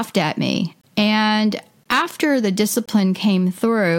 at me. And after the discipline came through,